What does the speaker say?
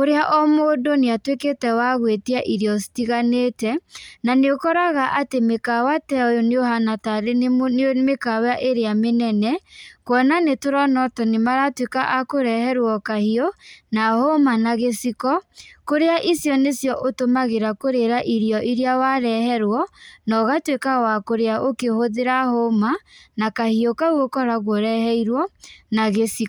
kũrĩa o mũndũ nĩ atwĩkĩte wa gwĩtia irio citiganĩte, na nĩ ũkoraga atĩ mĩkawa ta ĩyo nĩ ĩhana tarĩ mĩkawa ĩrĩa mĩnene, kuona atĩ nĩtũrona atĩ nĩmaratwĩka akũreherwo kahiũ na hũma na gĩciko, kũrĩa icio nĩ cio ũtũmagĩra kũrĩa irio iria wareherwo, na ũgatwĩka wa kũrĩa ũkĩhũthĩra hũma, na kahiu kaũ ũkoragwo ũreheirwo na gĩciko.